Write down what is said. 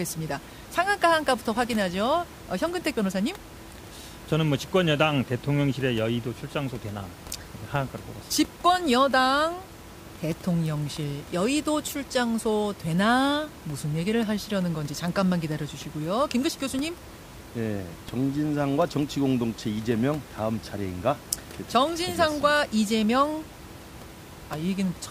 들어가겠습니다. 상한가 한가부터 확인하죠. 어, 현근택 변호사님. 저는 뭐 집권 여당 대통령실의 여의도 출장소 대나 하한가로 뽑았습니 집권 여당 대통령실 여의도 출장소 되나 무슨 얘기를 하시려는 건지 잠깐만 기다려 주시고요. 김근식 교수님. 네, 정진상과 정치 공동체 이재명 다음 차례인가? 정진상과 이재명 아, 이 얘기는 잠깐